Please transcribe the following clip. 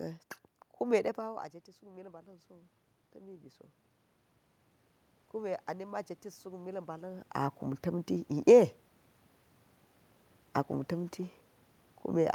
ka̱n kume depawo a jeti suk mil ba̱ lan sowu tami bi so kume a ni ma jetit suk mil ba̱la̱n a kum tam ti i e a kumtam ti kunde